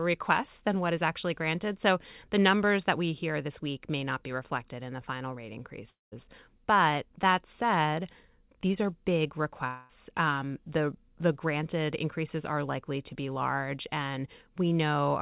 requests than what is actually granted. So, the numbers that we hear this week may not be reflected in the final rate increases. But that said, these are big requests. Um, the the granted increases are likely to be large. And we know